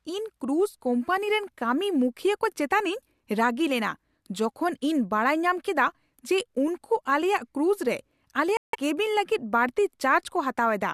ᱤᱧ cruise company ᱨᱮᱱ ᱠᱟᱹᱢᱤᱼᱢᱩᱠᱷᱤᱭᱟᱹ ᱠᱚ ᱪᱮᱛᱟᱱᱤᱧ ᱨᱟᱹᱜᱤ ᱞᱮᱱᱟ ᱡᱚᱠᱷᱚᱱ ᱤᱧ ᱵᱟᱰᱟᱭ ᱧᱟᱢ ᱠᱮᱫᱟ ᱡᱮ ᱩᱱᱠᱩ ᱟᱞᱮᱭᱟᱜ ᱠᱨᱩᱡᱽᱨᱮ ᱟᱞᱮᱭᱟᱜ ᱠᱮᱵᱤᱱ ᱞᱟᱹᱜᱤᱫ ᱵᱟᱹᱲᱛᱤ ᱪᱟᱨᱡᱽ ᱠᱚ ᱦᱟᱛᱟᱣᱮᱫᱟ